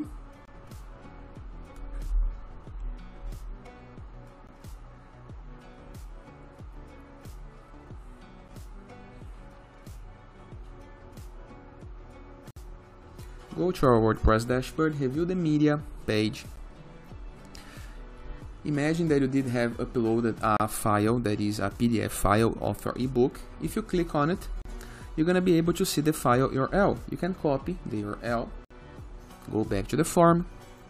go to our WordPress dashboard, review the media page, Imagine that you did have uploaded a file that is a PDF file of your ebook. If you click on it, you're going to be able to see the file URL. You can copy the URL, go back to the form,